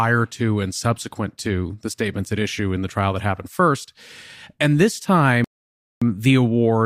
prior to and subsequent to the statements at issue in the trial that happened first. And this time, the award